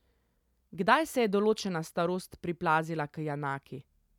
Kdaj se je določena starost priplazila k Janaki?